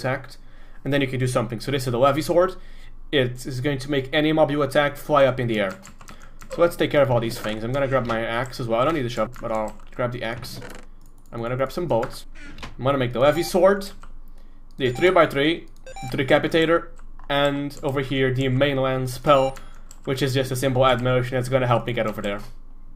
attacked, and then you can do something. So this is the Levy Sword. It is going to make any mob you attack fly up in the air. So let's take care of all these things. I'm gonna grab my axe as well. I don't need the shovel, but I'll grab the axe. I'm gonna grab some bolts. I'm gonna make the Levy Sword, the 3x3, the Decapitator, and over here the Mainland Spell, which is just a simple add motion that's gonna help me get over there.